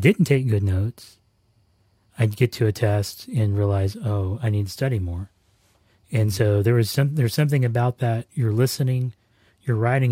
didn't take good notes, I'd get to a test and realize, oh, I need to study more. And so mm-hmm. there was some there's something about that. You're listening, you're writing